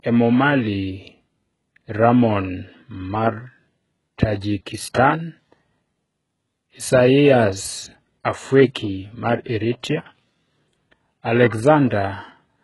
Emomalii Rahmon (Tajikistan); Isaias Afwerki (Eritrea); Alexander